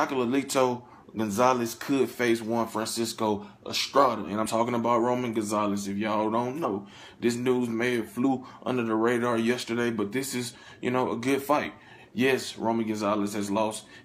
Chocolatito Gonzalez could face Juan Francisco Estrada. And I'm talking about Roman Gonzalez, if y'all don't know. This news may have flew under the radar yesterday, but this is, you know, a good fight. Yes, Roman Gonzalez has lost